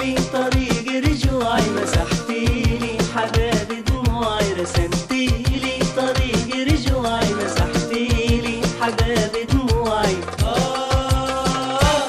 طريق رجوعي مسحتيلي حباب دموعي رسمتيلي طريق رجوعي مسحتيلي حباب دموعي آه